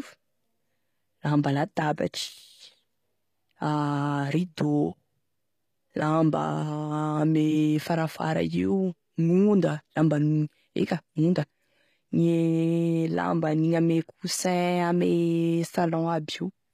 lamba latabatry, rideau, lamba ame farafara io, gn'onda, lamba ame, eka gn'onda, gne lamba hanigny ame coussin aby io,